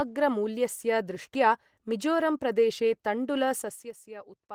समग्र मूल्यस्य दृष्ट्या मिज़ोरम् प्रदेशे तण्डुल सस्यस्य